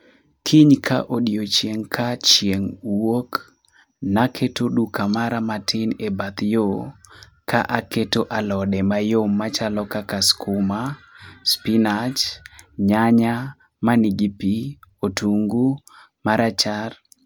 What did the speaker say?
Kiny ka odiochieng' ka chieng' wuok, naketo duka mara matin e bath yo ka aketo alode mayom machalo kaka skuma, spinach, nyanya ma nigi pi, otungu marachar,